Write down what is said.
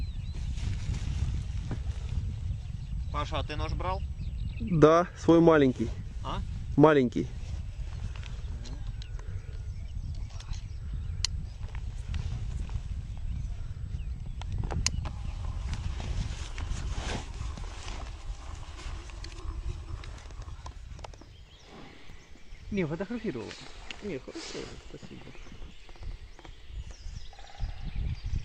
Паша, а ты нож брал? Да, свой маленький. А? маленький. Не, фотографировал. Не, хорошо, спасибо.